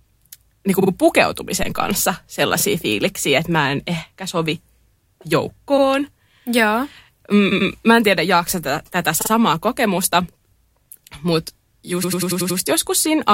niin kuin pukeutumisen kanssa sellaisia fiiliksiä, että mä en ehkä sovi joukkoon. Joo. Mm, mä en tiedä, jaksa tätä, tätä samaa kokemusta, mutta just joskus siinä